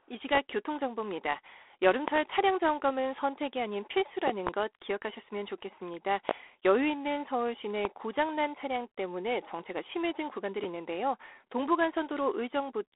이 시각 교통정보입니다. 여름철 차량 점검은 선택이 아닌 필수라는 것 기억하셨으면 좋겠습니다. 여유 있는 서울 시내 고장난 차량 때문에 정체가 심해진 구간들이 있는데요. 동부간선도로 의정부